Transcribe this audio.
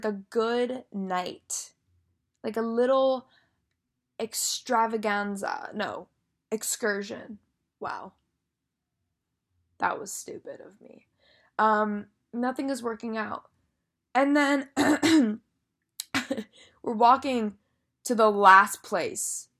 a good night. Like a little extravaganza. No, excursion. Wow. That was stupid of me. Um, nothing is working out. And then we're walking to the last place